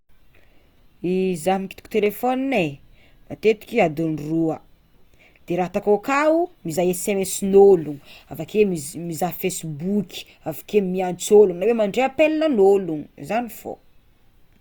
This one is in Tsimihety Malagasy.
Zah mikitiky telefôna e, matetiky adin'ny roa, de raha ataoko akao, mizaha smsn'ologno, avakeo miz- mizaha facebook, avekeo miantso ologno na hoe appelan'ologno, zany fô.